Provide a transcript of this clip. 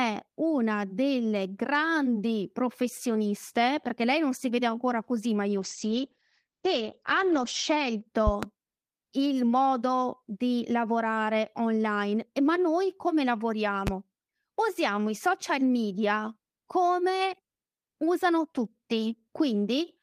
è una delle grandi professioniste, perché lei non si vede ancora così, ma io sì, che hanno scelto il modo di lavorare online. Ma noi come lavoriamo? Usiamo i social media come usano tutti, quindi